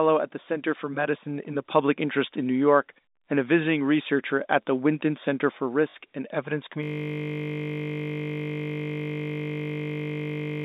fellow at the Center for Medicine in the Public Interest in New York, and a visiting researcher at the Winton Center for Risk and Evidence